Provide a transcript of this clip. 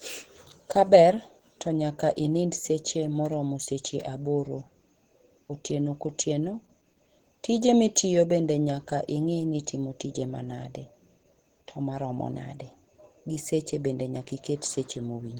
Ka ber to nyanka i nindi seche ma romo seche aboro otieno ka otieno tije ma itiyo nyaka i ngi ni itimo tije ma nade to ma romo nade gi seche bende nyaka i kete seche ma owinjore